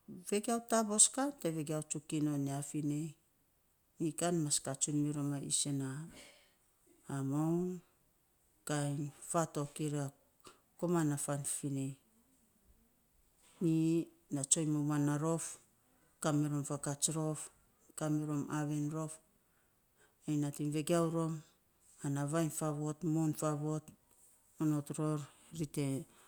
vegiau taboos kan te vegiau tsuk iny non ya, finer nyi kan mas ka tsun mirom a isen na moun kainy faatok ir ra koman na fan finei, nyi na tsoiny mumua na rof, kamiron faakats rof, kamirom, aaven rof ainy vegiau rom, vainy faavot moun faavot